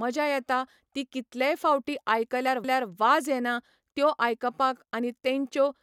मजा येता ती कितलेंय फावटी आयकल्यार वाज येना त्यो आयकपाक आनी तेंचो